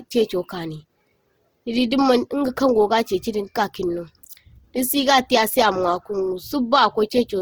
checho ka ni, nidi dim ma inga kan goga chechi ka kiŋ no, din si ga ta sa ama nwa ka kungu sub aba a kwai checho